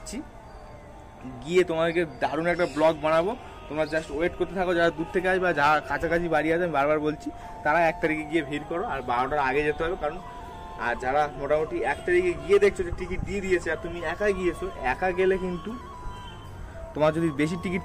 যাচ্ছি গিয়ে তোমাদেরকে দারুণ একটা ব্লগ বানাবো তোমরা জাস্ট ওয়েট করতে থাকো যারা দূর থেকে আসবে যারা কাছাকাছি বাড়ি আছে আমি বারবার বলছি তারা এক তারিখে গিয়ে ভিড় করো আর বারোটার আগে যেতে হবে কারণ আর যারা মোটামুটি এক তারিখে গিয়ে দেখছো যে টিকিট দিয়ে দিয়েছে আর তুমি একা গিয়েছো একা গেলে কিন্তু তোমার যদি বেশি টিকিট